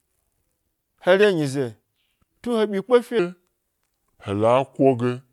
he re nyize tun, he ɓyi kpe fye he la ko ge,